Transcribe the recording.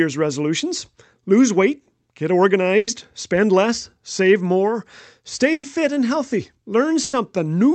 Year's resolutions lose weight, get organized, spend less, save more, stay fit and healthy, learn something new